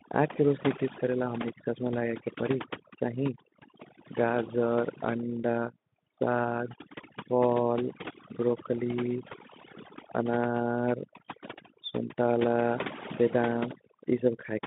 आँखके रोशनी तेज करेला हमनीके चस्मा लगाएके परि चाही गाजर, अंडा, साग, फल, ब्रोक्ली, अनार, सुन्तला, बेदम इसब खाएके